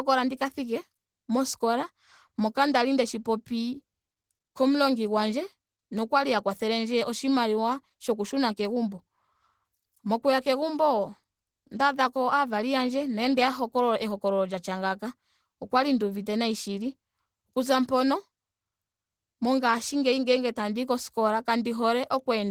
tokola ndika thike moskola. moka kwali ndeshi popi komulongi gwandje nokwali a kwathelendje oshimaliwa shoku shuna kegumbo. Mokuya kegumbo ondaadha ko aavali yandje. nayo ondeya hokololela ehokololo lyafa ngaaka. Okwali nduuvite nayi shili. Okuza mpono mongaashingeyi ngele tandiyi koskola kandi hole oku enda